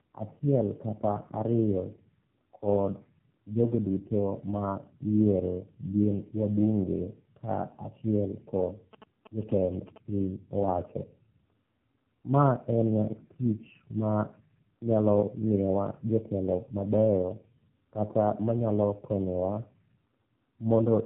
Achiel kata ariyo kod jogo duto ma iyiero gin wabunge ka achiel kod jotend piny owacho. Ma en tich ma nyalo miyowa jotelo mabeyo kata manyalo konyowa mondo